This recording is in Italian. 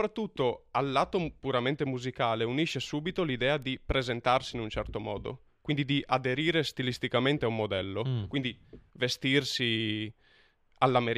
soprattutto al lato puramente musicale unisce subito l'idea di presentarsi in un certo modo, quindi di aderire stilisticamente a un modello, mm. quindi vestirsi